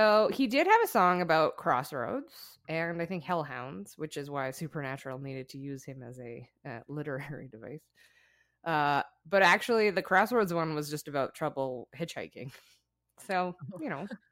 So he did have a song about crossroads and I think hellhounds, which is why Supernatural needed to use him as a uh, literary device. Uh, but actually, the crossroads one was just about trouble hitchhiking. So you know,